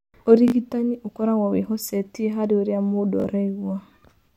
Ũrigitani ũkoragwo wĩhocetie harĩ ũrĩa mũndũ araigua.